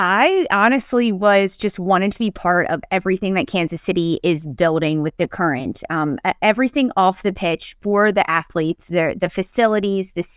I honestly was just wanted to be part of everything that Kansas City is building with the current, um, everything off the pitch for the athletes, the the facilities, the